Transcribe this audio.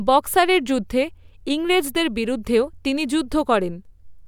বক্সারের যুদ্ধে ইংরেজদের বিরুদ্ধেও তিনি যুদ্ধ করেন।